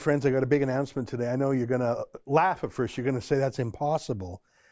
friends. I got a big announcement today. I know you're going to laugh at first. You're going to say that's impossible.